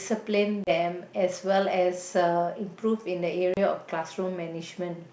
discipline them as well as uh improve in the area of classroom management